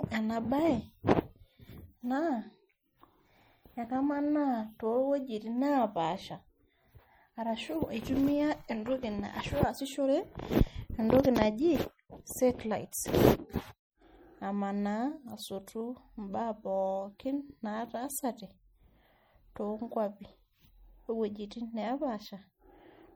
ena baye naa ekamanaa towojitin napaasha arashu aitumia entoki naa aasishore entooki naji satelites amanaa asotu imbaa pookin nataasate tonkuapi owuejitin nepaasha